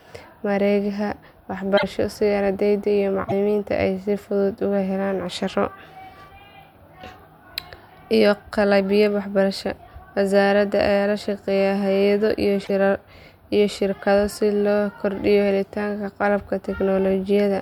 mareegaha waxbarasho si ardayda iyo macalimiinta ay si fudud uga helaan casharro iyo qalabyo waxbarasho. Wasaaradda ayaa la shaqeysa hay’ado iyo shirkado si loo kordhiyo helitaanka qalabka tignoolajiyada